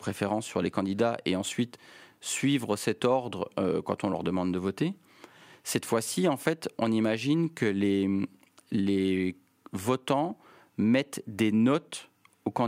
préférence sur les candidats et ensuite suivre cet ordre euh, quand on leur demande de voter. Cette fois-ci, en fait, on imagine que les, les votants mettent des notes aux